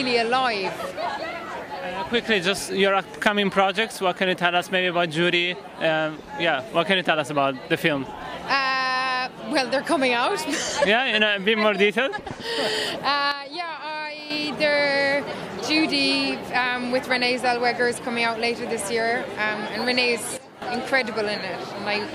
alive quickly, just your upcoming projects. What can you tell us maybe about Judy? Um, yeah, what can you tell us about the film? Uh, well, they're coming out. yeah, in a bit more detail. uh, yeah, I, Judy um, with Renee Zellweger is coming out later this year, um, and Renee's incredible in it, and I